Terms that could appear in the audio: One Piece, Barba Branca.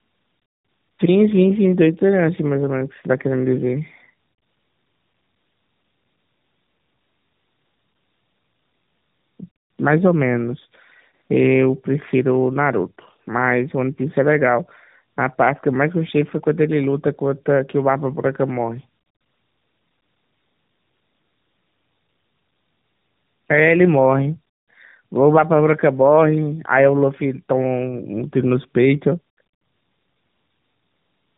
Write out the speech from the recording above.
Sim, sim, sim, tô entendendo assim mais ou menos o que você tá querendo dizer. Mais ou menos. Eu prefiro o Naruto, mas One Piece é legal. A parte que eu mais gostei foi quando ele luta contra que o Barba Branca morre. Aí ele morre. O Barba Branca morre, aí o Luffy toma um um tiro nos peitos.